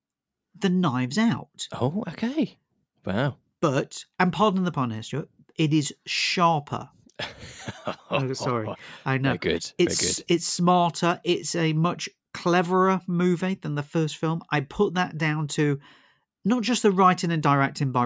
than Knives Out. Oh, okay. Wow. But, and pardon the pun here, Stuart, it is sharper oh, sorry, I know. good. it's good. it's smarter. It's a much cleverer movie than the first film. I put that down to not just the writing and directing by